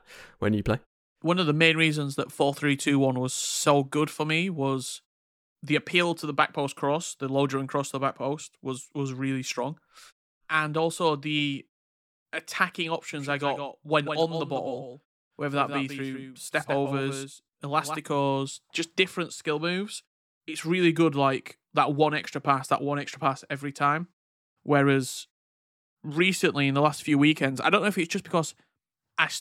when you play? one of the main reasons that 4321 was so good for me was the appeal to the back post cross, the low and cross to the back post was was really strong. And also the attacking options I got when on the ball, whether that be through step overs, elasticos, just different skill moves. It's really good like that one extra pass, that one extra pass every time. Whereas recently in the last few weekends, I don't know if it's just because I